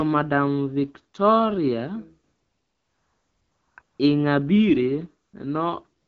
Madam Victoire Ingabire